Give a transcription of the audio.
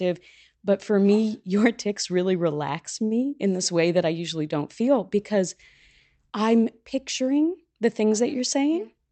But for me, your tics really relax me in this way that I usually don't feel because I'm picturing the things that you're saying.